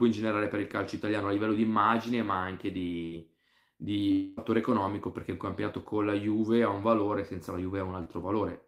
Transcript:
in generale per il calcio italiano a livello di immagine, ma anche di, di, fattore economico perché il campionato con la Juve ha un valore, senza la Juve ha un altro valore.